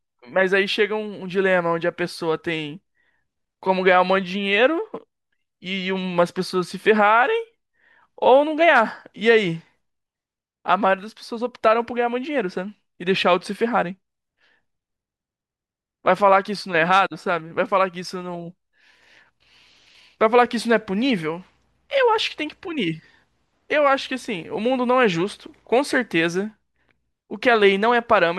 Mas aí chega um, um dilema onde a pessoa tem como ganhar um monte de dinheiro e umas pessoas se ferrarem ou não ganhar. E aí? A maioria das pessoas optaram por ganhar muito dinheiro, sabe? E deixar outros se ferrarem. Vai falar que isso não é errado, sabe? Vai falar que isso não. Vai falar que isso não é punível? Eu acho que tem que punir. Eu acho que assim, o mundo não é justo, com certeza. O que a lei não é parâmetro